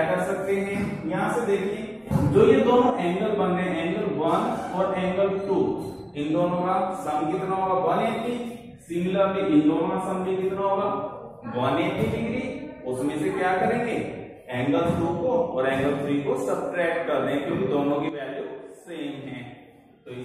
कर सकते हैं यहां से देखिए जो ये दोनों एंगल बन रहे हैं एंगल वन और एंगल टू इन दोनों का सम कितना होगा वन एटी सिमिलरली इन दोनों का सम भी कितना होगा वन एटी डिग्री उसमें से क्या करेंगे एंगल टू को और एंगल थ्री को सब्ट्रैक्ट कर दें क्योंकि दोनों की वैल्यू सेम है तो